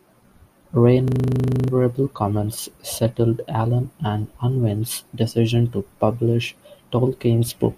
Rayner's favourable comments settled Allen and Unwin's decision to publish Tolkien's book.